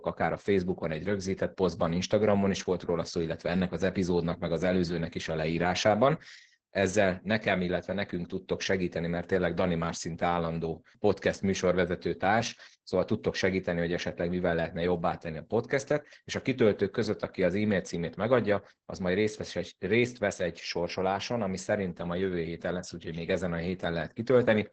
akár a Facebookon, egy rögzített posztban, Instagramon is volt róla szó, illetve ennek az epizódnak, meg az előzőnek is a leírásában, ezzel nekem, illetve nekünk tudtok segíteni, mert tényleg Dani már szinte állandó podcast műsorvezető társ, szóval tudtok segíteni, hogy esetleg mivel lehetne jobbá tenni a podcastet, és a kitöltők között, aki az e-mail címét megadja, az majd részt vesz, egy, részt vesz egy sorsoláson, ami szerintem a jövő héten lesz, úgyhogy még ezen a héten lehet kitölteni,